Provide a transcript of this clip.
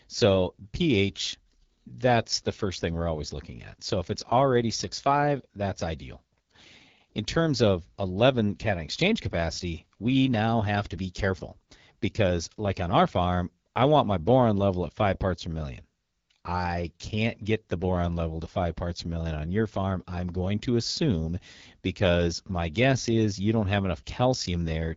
So pH, that's the first thing we're always looking at. So if it's already 6.5, that's ideal. In terms of 11 cation exchange capacity, we now have to be careful because, like on our farm, I want my boron level at five parts per million. I can't get the boron level to five parts per million on your farm, I'm going to assume because my guess is you don't have enough calcium there